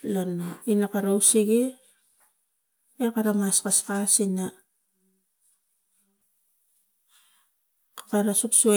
lo no ina karau usege e kara mas paspas ina kare sokso